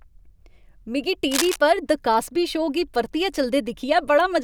मिगी T. V. पर 'the Cosby show गी परतियै चलदे दिक्खियै बड़ा